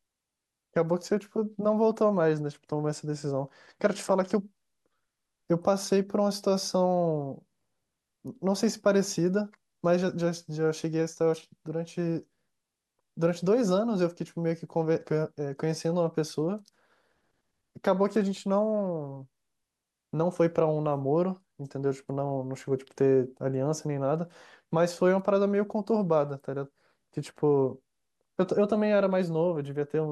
acabou que você, tipo, não voltou mais, né? Tipo, tomou essa decisão. Quero te falar que eu, eu passei por uma situação, não sei se parecida, mas já, já, já cheguei a estar, eu acho, durante, durante dois anos eu fiquei, tipo, meio que conver, eh, conhecendo uma pessoa. Acabou que a gente não não foi pra um namoro, entendeu? Tipo, não, não chegou, tipo, ter aliança nem nada, mas foi uma parada meio conturbada, tá ligado? Que, tipo, eu, t- eu também era mais novo, eu devia ter